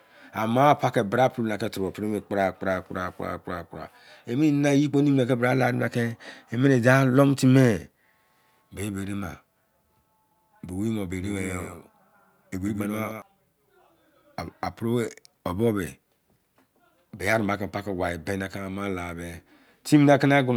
Amaa paki bra pele aki tubou pri me. Kpra! Kpra!! Kpra!!! Kpra!!!! Emini neni eyi numu be bra la de ke, i mini i dau alei mo timi